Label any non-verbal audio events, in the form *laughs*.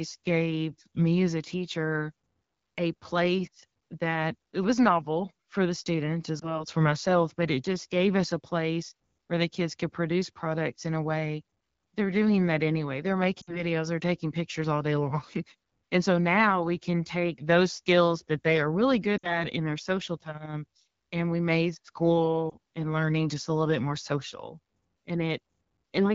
gave me as a teacher a place that it was novel for the students as as for myself, but it just gave us a place where the kids could produce products in a way they're doing that anyway. They're making videos, they're taking pictures all day *laughs* long. and so now we can take those skills that they are really good in their social time and we made school and learning just a little bit more social. And it and like